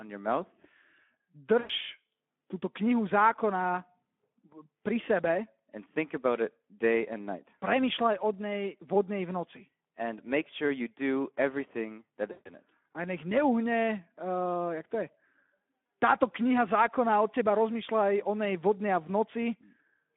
your mouth. Drž túto knihu zákona pri sebe. And think about it day and night. Premýšľaj od nej vodnej v noci and make sure you do everything that it. A nech neuhne, uh, jak to je? Táto kniha zákona od teba rozmýšľaj o nej vodne a v noci.